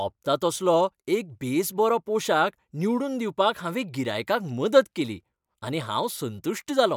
सोबता तसलो एक बेस बरो पोशाख निवडून दिवपाक हांवें गिरायकाक मदत केली, आनी हांव संतुश्ट जालो.